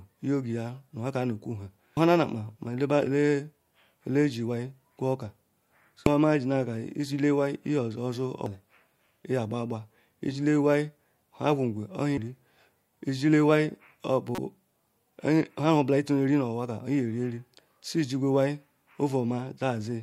ewia iji iyogweye nunhakan anu okwo han, whorgama ha akpan ma elejiewia kwo oka so ye ma ji na kani ejile ewia eyesie osu ogbor ale evya gbu gbu ejile wia nhe gwe awe yabu ehieyeri ijile ewia nhe qwe qwe yabu ehi eyeri ijile ewia obu nha nu nhu obulan echoru enyeri nu onwa ka eyeriri su ijilan owia ovuoma yadi.